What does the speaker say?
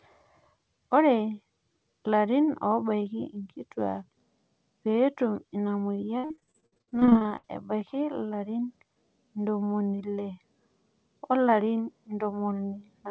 ore ilarin oobaiki inkituak pee etum ina moyian naa ebaiki ilarin intomoni ile o larin ntomoni